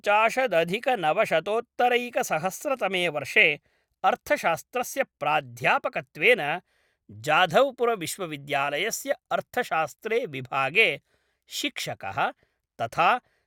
षड्पञ्चाशदधिकनवशतोत्तरैकसहस्रतमे वर्षे अर्थशास्त्रस्य प्राध्यापकत्वेन जाधव्पुरविश्वविद्यालयस्य अर्थशास्त्रे विभागे, शिक्षकः तथा